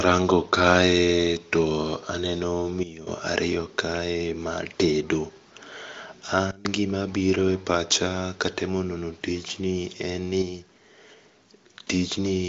Karango kae to aneno miyo ariyo kae ma tedo, an gimabiro e pacha katemo nono tijni en ni tijni